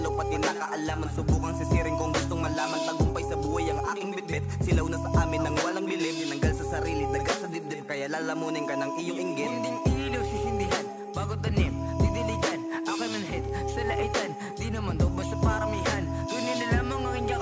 pati nakaalaman Subukang sisirin kung gustong malaman Tagumpay sa buhay ang aking bitbit Silaw na sa amin ang walang bilib Tinanggal sa sarili, daga sa dibdib Kaya lalamunin ka ng iyong inggit